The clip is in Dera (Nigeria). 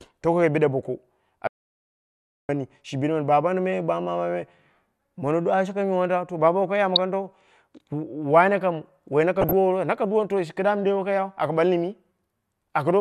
doyi mani, shi ɓalmai baba me ba meme mono dou ashi karantau wane kani woi kai ya makarantau woi nako duwowouru nakaduwono to wokai ya makarantau aka ɓalli mi, aka